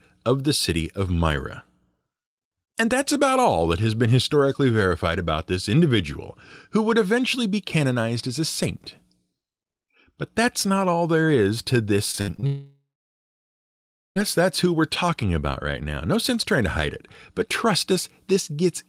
of the city of Myra. And that's about all that has been historically verified about this individual, who would eventually be canonized as a saint. But that's not all there is to this St. Yes, that's who we're talking about right now. No sense trying to hide it. But trust us, this gets